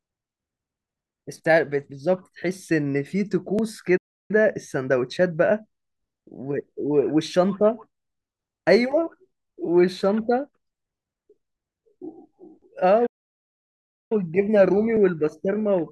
استع- بت- بالظبط تحس ان في طقوس كده السندوتشات بقى و... و... والشنطه ايوه والشنطه اه والجبنه الرومي والبسطرمه